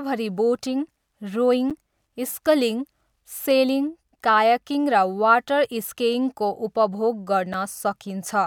Boating, rowing, sculling, sailing, kayaking र water स्किइङको उपभोग गर्न सकिन्छ।